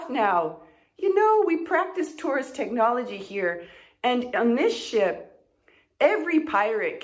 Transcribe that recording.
now you know, we practice Torus technology here. And on this ship, every pirate